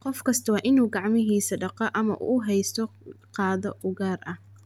qof kastaa waa inuu gacmihiisa dhaqaa ama uu haysto qaaddo u gaar ah